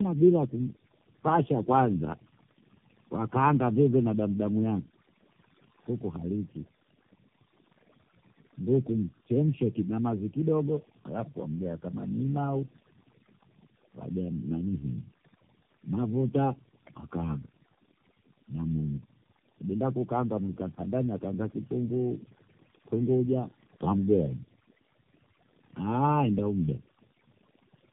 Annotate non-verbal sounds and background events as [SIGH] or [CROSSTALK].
bila kjmpasha kwanza wakaanga vilevile na damudamu yake nguku haliki nguku nguku umchemshe namazikidogo afu wangea kama ni limau wages nanii mafuta wakaanga na munyu kabinda kukaanga ndani wakaanga kitunguu tunguja wamgea [HESITATION]